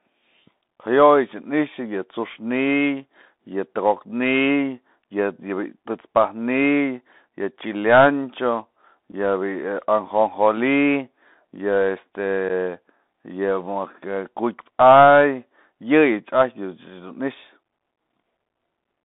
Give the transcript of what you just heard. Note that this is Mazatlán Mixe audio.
Jayo'oyëch ni'ixa yë tsu'ux ni'iy, tëko'ok ni'iy, yë bi'i të'ëts pajk ni'iy, yë chileancho, yëbi'i ajonjoli, yë este, yë mëjk ku'utpë a'ay yëyë ajtyë dun i'ixë.